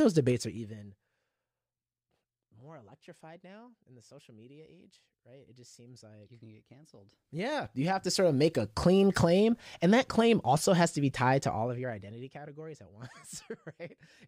those debates are even more electrified now in the social media age, right? It just seems like you can get canceled. Yeah, you have to sort of make a clean claim, and that claim also has to be tied to all of your identity categories at once, right?